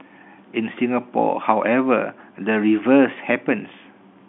in Singapore however the reverse happens